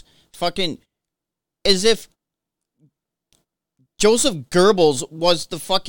Fucking as if Joseph Goebbels was the fucking